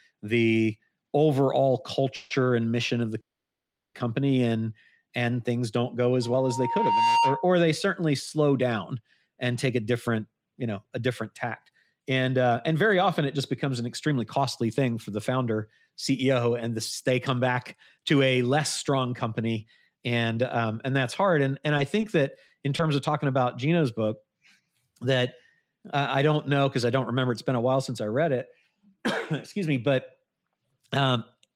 the overall culture and mission of the company and and things don't go as well as they could have and they or or they certainly slow down and take a different you know a different tact and uh, and very often it just becomes an extremely costly thing for the founder CEO, and they come back to a less strong company, and um, and that's hard. And and I think that in terms of talking about Gino's book, that uh, I don't know because I don't remember. It's been a while since I read it. Excuse me, but um,